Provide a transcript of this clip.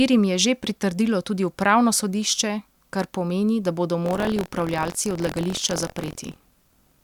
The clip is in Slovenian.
Štirim je že pritrdilo tudi upravno sodišče, kar pomeni, da bodo morali upravljavci odlagališča zapreti.